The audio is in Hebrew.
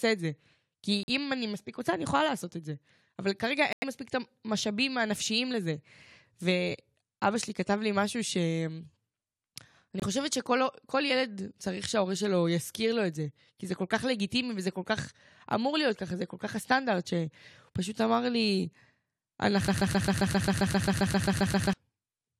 אעשה את זה. כי אם אני מספיק רוצה, אני יכולה לעשות את זה. אבל כרגע אין מספיק את המשאבים הנפשיים לזה. ואבא שלי כתב לי משהו ש... אני חושבת שכל ילד צריך שההורה שלו יזכיר לו את זה, כי זה כל כך לגיטימי וזה כל כך אמור להיות ככה, זה כל כך הסטנדרט, שהוא פשוט אמר לי, אנחנו